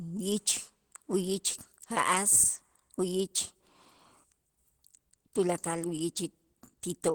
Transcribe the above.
uyich uyich ja'as, uyich tulakal uyich kito'on